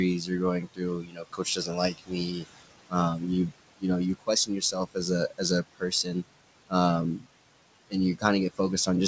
You're going through you know, coach doesn't like me. Um, you you know you question yourself as a as a person um, and you kind of get focused on